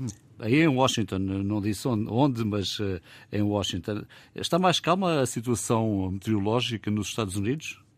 aí em Washington, não disse onde, mas eh, em Washington, está mais calma a situação meteorológica nos Estados Unidos?